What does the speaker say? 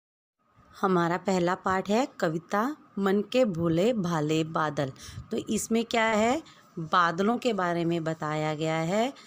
हमारा पहला पाठ है कविता मन के भोले भाले बादल तो इसमें क्या है बादलों के बारे में बताया गया है